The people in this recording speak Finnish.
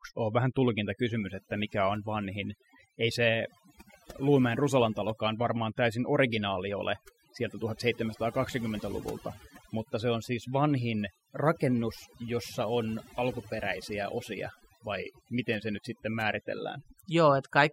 ole vähän tulkintakysymys, että mikä on vanhin? Ei se Luumeen Rusalan talokaan varmaan täysin originaali ole, sieltä 1720-luvulta, mutta se on siis vanhin rakennus, jossa on alkuperäisiä osia, vai miten se nyt sitten määritellään? Joo, että